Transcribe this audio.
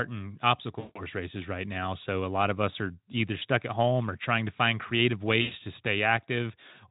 Spartan obstacle course races right now. So a lot of us are either stuck at home or trying to find creative ways to stay active